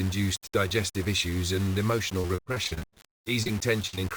stress-induced digestive issues and emotional repression, easing tension in